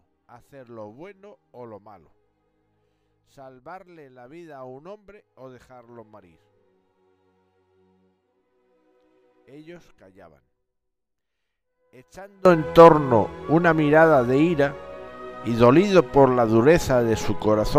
¿Hacer lo bueno o lo malo? ¿Salvarle la vida a un hombre o dejarlo morir? Ellos callaban, echando en torno una mirada de ira y dolido por la dureza de su corazón,